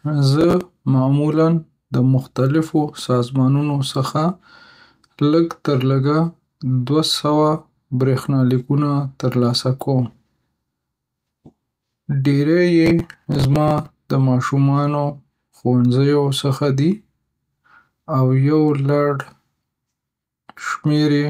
زه معمولا د مختلفو سازمانونو څخه لږترلږه دوه سوه بریښنالیکونه ترلاسه کوم. ډیری یې زما د ماشومانو ښوونځیو څخه دي. او یو لوی شمیر یې